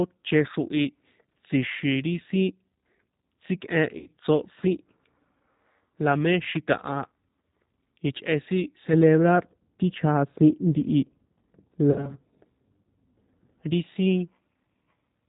tsꞌejóche xrohi tsi̱xi̱n ri sin tsíkꞌen ichro sin la tꞌejó sin vela tꞌejo sin chji̱nko̱ ndá nchekꞌákjen sin kixin tsꞌejóche xrohi tsi̱xi̱n ri sin tsíkꞌen ichro sin la mé xi̱kaha ichꞌe sin celebrar ti chjasin ntihi la ri sin